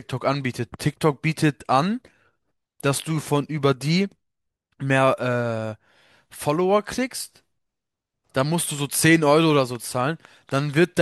TikTok anbietet. TikTok bietet an, dass du von über die mehr äh, Follower kriegst Da musst du so 10 Euro oder so zahlen. Dann wird